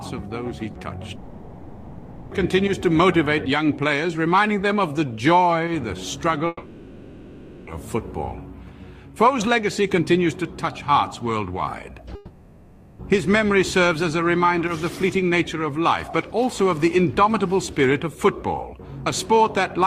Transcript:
of those he touched. continues to motivate young players, reminding them of the joy, the struggle, of football. Foe's legacy continues to touch hearts worldwide. His memory serves as a reminder of the fleeting nature of life, but also of the indomitable spirit of football, a sport that,